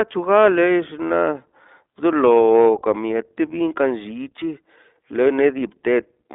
tu leidi le nan xnaꞌ diika' kanc̱hu mane deka bi len lei una